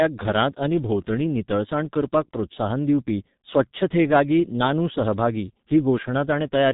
घरांत आनी भोंवतणी नितळसाण करपाक प्रोत्साहन दिवपी 'स्वच्छथेगागी नानू सहभागी' ही घोशणा ताणें तयार